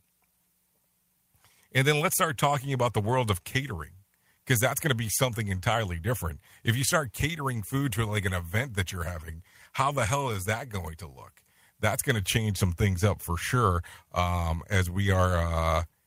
And then let's start talking about the world of catering because that's going to be something entirely different. If you start catering food to like an event that you're having, how the hell is that going to look? That's going to change some things up for sure. Um, as we are, uh,